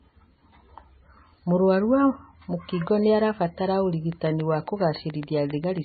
Mũrwaru wa mũkingo nĩarabatara ũrigitani wa kũgacĩrithia thigari